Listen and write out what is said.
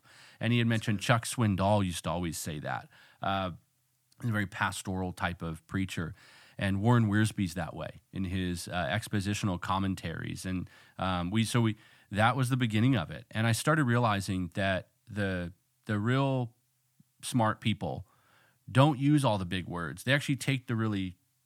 And he had mentioned Chuck Swindoll used to always say that. Uh, a very pastoral type of preacher and Warren Wiersbe's that way in his uh, expositional commentaries, and um, we so we that was the beginning of it, and I started realizing that the the real smart people don't use all the big words; they actually take the really